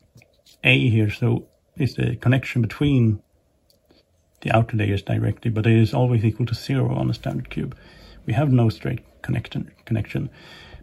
A here, so is the connection between the outer layers directly, but it is always equal to zero on a standard cube. We have no straight connection, connection.